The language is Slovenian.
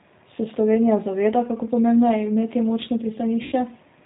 Se Slovenija zaveda, kako pomembno je imeti močno pristanišče?